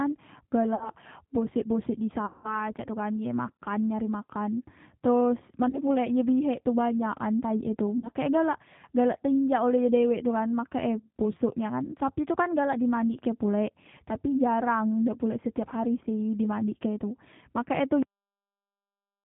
kan galak bosek bosek di sawah cak tu kan ye makan nyari makan teros mane pulek ye bihek tu banyak kan taik e tu makek e galak teinjak oleh ye dewek tu kan makek e bosok nian kan sapi tu kan galak di mandik ke pulek tapi jarang dak pulek setiap hari sih dimandekke e tu makek e tu